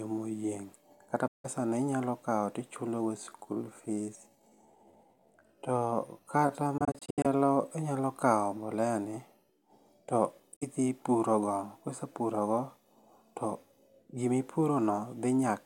jomoyieng'. Kata pesa no inyalo kaw to ichulo go school fees. To kata machielo inyalo kaw mboleya ni to idhi puro go. Kisepuro go to gimipuro no dhi nyak